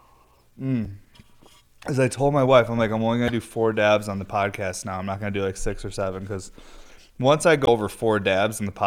Mm as I told my wife, I'm like, I'm only gonna do four dabs on the podcast now. I'm not gonna do like six or seven because once I go over four dabs in the